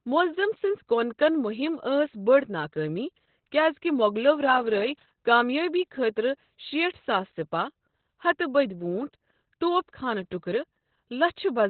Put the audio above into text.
معظم سٕنٛز کونکن مہم ٲس بٔڑ ناکٲمی كیازِكہِ مو٘غلو راوٕرٲوۍ كامیٲبی خٲطرٕ شیٖٹھ ساس سپاہ، ہتہٕ بٔدِۍ ووٗنٛٹٹ، توپ خانہٕ ٹکرٕ، لچھہِ بزٕ